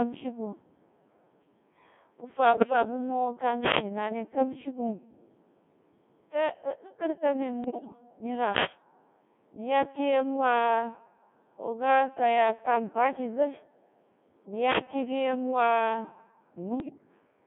ka̱mshi ɓu. Ɓu fa ɓu ga ɓu mwo kang inan i ka̱mshi ɓu, te, pa̱ ɗəkər te mi mwo, mi ram mi yáp ki iya̱m wa oga kaya pa mpá ki izər, mi yáp ki igi iya̱m wa mmə́ng,